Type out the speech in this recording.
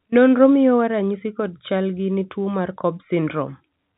nonro miyowa ranyisi kod chal gi ne tuo mar cobb syndrome